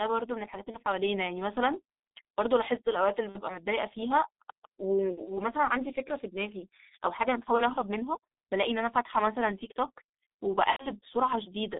برضو من الحاجات اللي حوالينا يعني مثلا برضو لاحظت الأوقات اللي ببقى متضايقة فيها و... ومثلا عندي فكرة في دماغي أو حاجة أنا بحاول أهرب منها بلاقي إن أنا فاتحة مثلا تيك توك وبقلب بسرعة شديدة